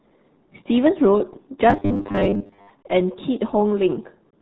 Stevens Road Just Inn Pine and Keat Hong Link